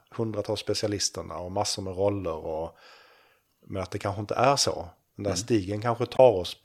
hundratals specialisterna och massor med roller och men att det kanske inte är så. Den där mm. stigen kanske tar oss